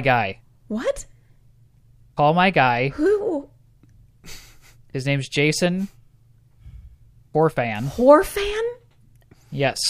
guy. What? Call my guy. Who? His name's Jason Horfan. Horfan? Yes.